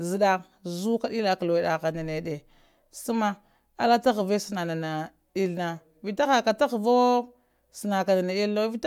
zəɗa zuka dilla kallued aha nda nedde səma alla tahaca sanan nana dillina vita haka tahavawo sənaka nana sillina wo vita